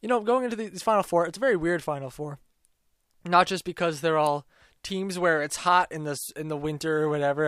You know, going into these Final Four, it's a very weird Final Four. Not just because they're all teams where it's hot in this in the winter or whatever